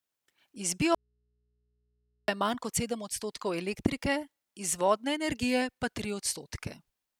Iz biomase nekaj manj kot sedem odstotkov elektrike, iz vodne energije pa tri odstotke.